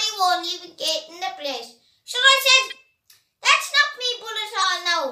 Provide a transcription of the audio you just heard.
he won't even get in the place. So I said, that's not me bull at all now.